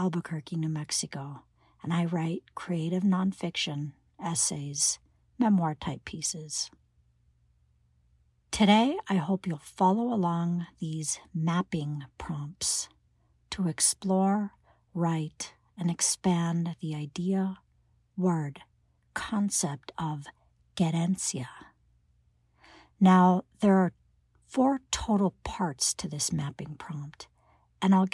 Albuquerque, New Mexico, and I write creative nonfiction, essays, memoir type pieces. Today, I hope you'll follow along these mapping prompts to explore, write, and expand the idea, word, concept of querencia. Now, there are four total parts to this mapping prompt, and I'll